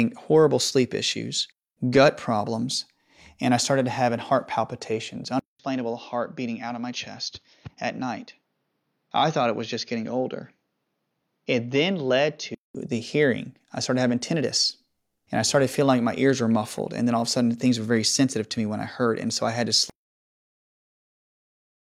horrible sleep issues, gut problems, and I started having heart palpitations, unexplainable heart beating out of my chest at night. I thought it was just getting older. It then led to the hearing. I started having tinnitus, and I started feeling like my ears were muffled, and then all of a sudden things were very sensitive to me when I heard, and so I had to sleep So